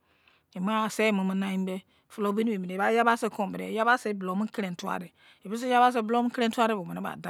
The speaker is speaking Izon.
kpo asise emomo nai emibei ya basi konbodei, yabasi nei emo kon kenin tuwadei. Ebese yabasi kon kerin tuwodei bei omini ba